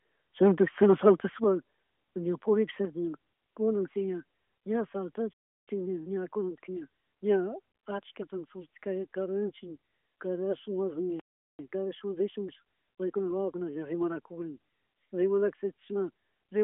chaymuntaka saltashkapa ña purikushpa kunanshi ña ña saltantich ña, ña kunantika ña, allshkatami saltankanchik, karuyanchik kayurahun mas ña kayurashpa rishun nishpa paykuna yayakuna ña rimanakun chika rimanakuchka